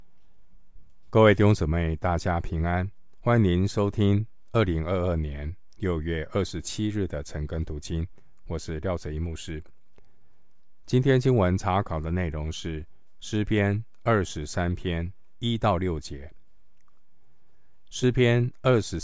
各位弟兄姊妹，大家平安，欢迎您收听二零二二年六月二十七日的晨更读经。我是廖志一牧师。今天经文查考的内容是诗篇二十三篇一到六节。诗篇二十